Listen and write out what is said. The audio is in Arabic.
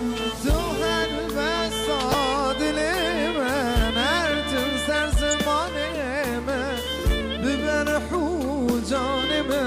تو هر بسا دل من ارتم سر زمانم ببر جانم